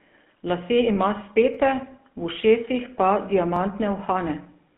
Lase ima spete, v ušesih pa diamantne uhane.